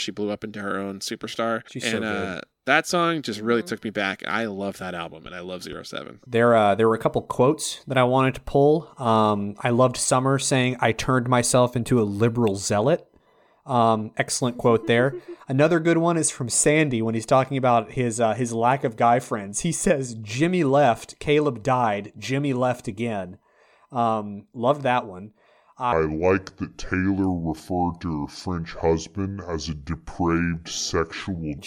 she blew up into her own superstar. She's and, so good. Uh, that song just really mm-hmm. took me back. I love that album, and I love Zero Seven. There, uh, there were a couple quotes that I wanted to pull. Um, I loved Summer saying, "I turned myself into a liberal zealot." Um, excellent quote there. Another good one is from Sandy when he's talking about his uh, his lack of guy friends. He says, "Jimmy left, Caleb died, Jimmy left again." Um, loved that one. I like that Taylor referred to her French husband as a depraved sexual